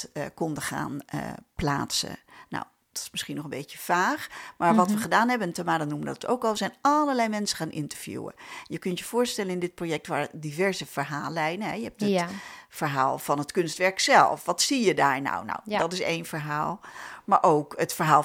eh, konden gaan plaatsen dat is misschien nog een beetje vaag. Maar wat we mhm. gedaan hebben, en Tamara noemde dat ook al, zijn allerlei mensen gaan interviewen. Je kunt je voorstellen, in dit project waar diverse verhaallijnen. Hè? Je hebt het verhaal van het kunstwerk zelf. Wat zie je daar nou? Nou, dat is één verhaal. Maar ook het verhaal